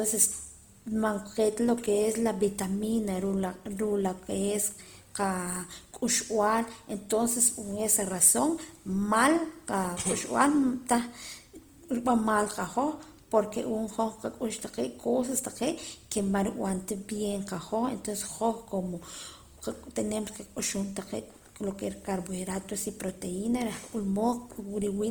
entonces ma qeeta lo que es la vitamina ruu' la que es qak'uxb'al entonces en esa razón mal qak'uxb'al tah rib'an mal qahoj porque um hoj qak'ux cosas taqee' que man rib'an ta bien qahoj entonces hoj como tenemos que qak'uxuum taqee' carbohidratos y proteínas reh wula mood riwii'